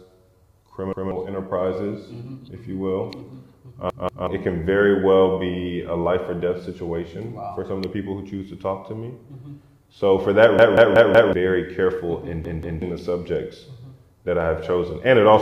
criminal enterprises, mm-hmm. if you will. Mm-hmm. mm-hmm. Um, it can very well be a life or death situation wow. for some of the people who choose to talk to me. Mm-hmm. So for that reason, I've been very careful in choosing the subjects mm-hmm that I have chosen. And it